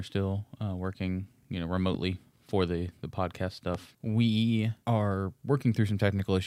still uh, working, you know, remotely for the the podcast stuff. We are working through some technical